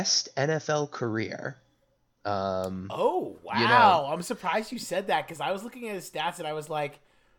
best NFL career. Um, oh, wow. You know, I'm surprised you said that because I was looking at his stats and I was like,